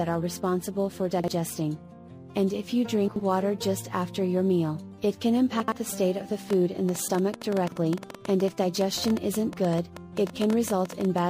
that are responsible for digesting. And if you drink water just after your meal, it can impact the state of the food in the stomach directly, and if digestion isn't good, it can result in bad